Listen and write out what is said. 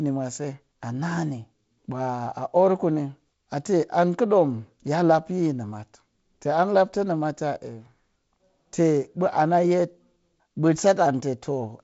ni mwase a nani ɓa a orr kuni a tɨ an kɨɗom ya lap yi yi nimat tɨ an lapta nimat'a, a tɨ ai tɨ ɓe an yet ɓe sat an tɨ too